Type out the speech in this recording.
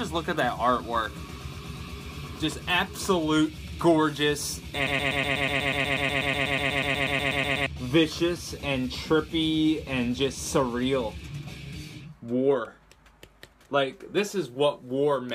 just look at that artwork. Just absolute gorgeous vicious and trippy and just surreal. War. Like this is what war